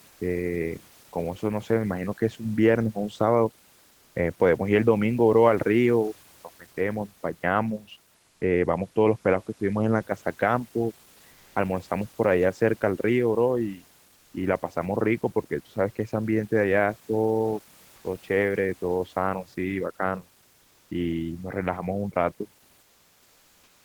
eh, como eso, no sé, me imagino que es un viernes o un sábado. eh, podemos ir el domingo, bro, al río, nos metemos, nos bañamos, eh, vamos todos los pelados que estuvimos en la casa campo, almorzamos por allá cerca al río, bro, y, y la pasamos rico porque tú sabes que ese ambiente de allá es todo, todo chévere, todo sano, así, bacano, y nos relajamos un rato.